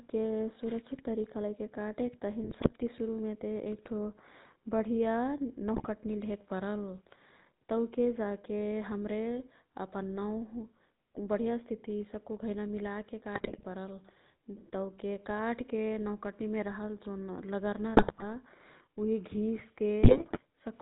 ओह्के सुरक्षित तरिका लैके काटेक तहिन सब्ति सुरुमेते एक्ठो बढिया नहुंकट्नी लेहेक परल। तौके जाके हाम्रे अपन नहुं बढियस्तिती सक्कु घैना मिलाके काटेक परल। तौके काट्के नहुंकाट्नीमे रहल जोन लगर्ना रह्ता उही घिसके सक्कु